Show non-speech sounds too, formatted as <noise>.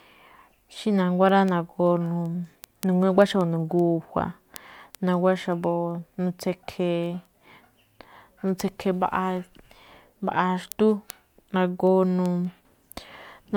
xí na̱nguá rá, <hesitation> naguwá xa̱bo̱ nu̱ngu̱jua̱, naguwá xa̱bo̱ nu̱tsi̱khe̱e̱, nu̱tsi̱khe̱e̱, mbaꞌa, mbaꞌa xndú, <unintelligible>